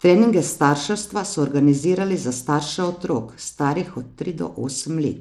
Treninge starševstva so organizirali za starše otrok, starih od tri do osem